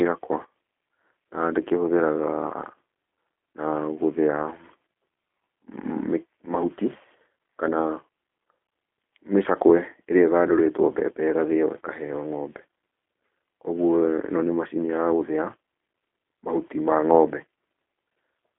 gĩakwa na ndĩkĩhũthagĩra na gũthĩa mahũtĩ kana mĩcakwe ĩrĩa ithandũrĩtwo mbembe ĩrĩa ĩgathĩo ĩkaheo ngombe kwogwo ĩno nĩ macĩnĩ ya kũthĩa mahũtĩ ma ngombe,